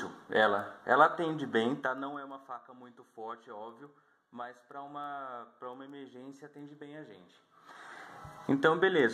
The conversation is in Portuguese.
ela. Ela atende bem, tá? Não é uma faca muito forte, é óbvio, mas para uma, para uma emergência atende bem a gente. Então, beleza,